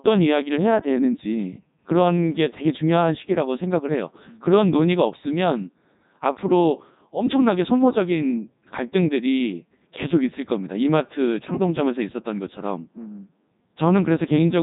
어떤 이야기를 해야 되는지 그런 게 되게 중요한 시기라고 생각을 해요. 음. 그런 논의가 없으면 앞으로 엄청나게 소모적인 갈등들이 계속 있을 겁니다. 이마트 창동점에서 음. 있었던 것처럼. 음. 저는 그래서